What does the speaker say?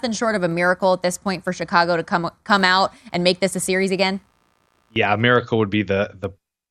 short of a miracle at this point for Chicago to come come out and make this a series again? Yeah, miracle would be the the